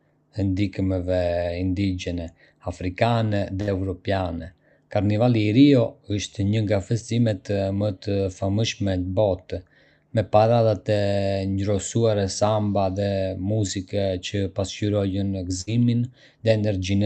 e ndikimeve indigjene, afrikane dhe evropiane. Karnevali i Rio është një nga festimet më të famshme në botë, me parada të ngjyrosura samba dhe muzikë që pasqyrojnë gëzimin dhe energjinë